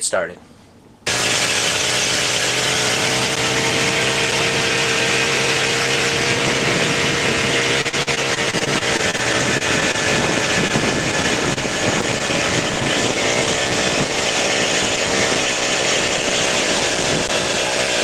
started.